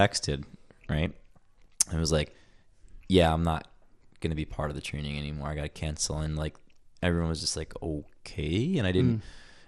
texted, right? I was like, "Yeah, I'm not going to be part of the training anymore. I got to cancel." And like everyone was just like okay and i didn't mm.